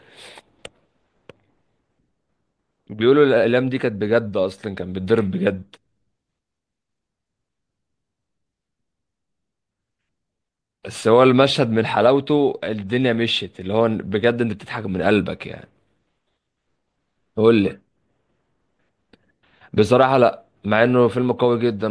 بيقولوا الأقلام دي كانت بجد أصلا كان بيتضرب بجد بس هو المشهد من حلاوته الدنيا مشيت اللي هو بجد انت بتضحك من قلبك يعني قول لي بصراحة لا مع انه فيلم قوي جدا